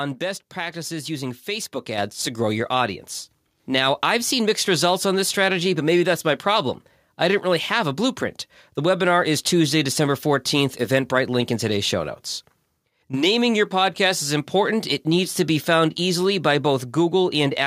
on best practices using Facebook ads to grow your audience. Now, I've seen mixed results on this strategy, but maybe that's my problem. I didn't really have a blueprint. The webinar is Tuesday, December 14th. Eventbrite link in today's show notes. Naming your podcast is important. It needs to be found easily by both Google and